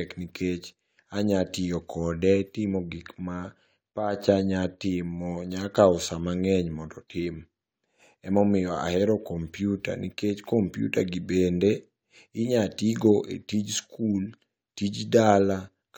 nikech anyatiyo kode timo gikma pacha nyatimo nyakao saa mang'eny mondo tim, emomiyo ahero kompyuta nikech kompyutagi bende inyatigo e tij skul, tij dala